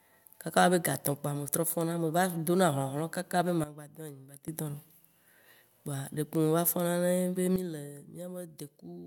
kaka wo be ga etɔ̃ kpoa me trɔ fɔ̃na, me va dona hɔ̃hlɔ̃ aka be ma gba dɔe vɔa nye ŋgba tem dɔnɛo, kpoa ɖekpo meva fɔ̃na ne nyi be mì le mìa be deku